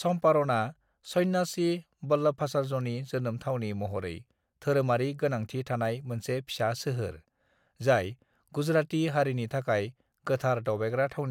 "चम्पारणआ सन्यासि वल्लभाचार्यनि जोनोम थावनि महरै धोरोमारि गोनांथि थानाय मोनसे फिसा सोहोर, जाय गुजराती हारिनि थाखाय गोथार दावबायग्रा थावनि